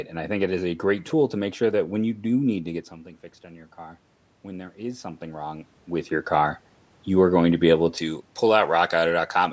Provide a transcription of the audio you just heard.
and I think it is a great tool to make sure that when you do need to get something fixed on your car, when there is something wrong with your car, you are going to be able to pull out rockauto.com